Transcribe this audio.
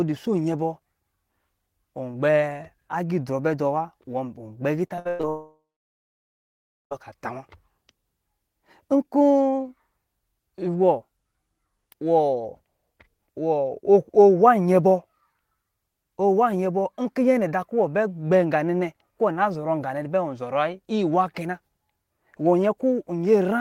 ɔngbɛ agidrɔ bɛ dɔ wa ka ayita bɛ dɔ kɔ iwɔ wɔ wa nyɛ bɔ nkɔ anata kɔ gbɛ nganɛ bɛ di wɔ zɔrɔ wayi inwa kɛna nyɛra